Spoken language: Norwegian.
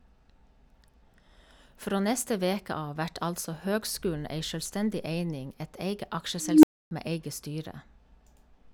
Frå neste veke av vert altså høgskulen ei sjølvstendig eining, eit eige med eige styre.